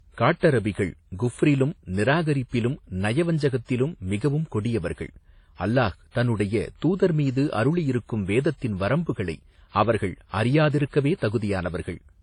காட்டரபிகள் குஃப்ரிலும் நிராகரிப்பிலும் நயவஞ்சகத்திலும் மிகவும் கொடியவர்கள் அல்லாஹ் தன்னுடைய தூதர் மீது அருளியிருக்கும் வேதத்தின் வரம்புகளை அவர்கள் அறியாதிருக்கவே தகுதியானவர்கள்.